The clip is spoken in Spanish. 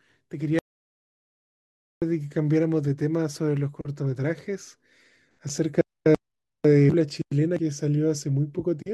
te quería de que cambiáramos de tema sobre los cortometrajes, acerca de una chilena que salió hace muy poco